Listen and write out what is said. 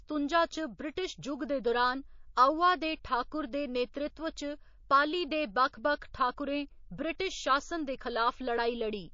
सतुंजा च ब्रिटिश जुग दे दुरान, आउवा दे ठाकुर दे नेतृत्व च पाली दे बक्ख बक्ख ठाकुरें ब्रिटिश शासन दे खलाफ लड़ाई लड़ी।